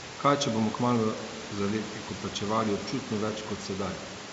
Kaj, če bomo kmalu za elektriko plačevali občutno več kot sedaj?